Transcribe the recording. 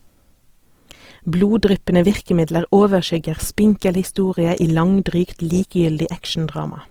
Bloddryppende virkemidler overskygger spinkel historie i langdrygt, likegyldig actiondrama.